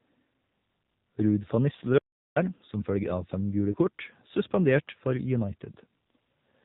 Ruud van Nistelrooy er, som følge av fem gule kort, suspendert for United.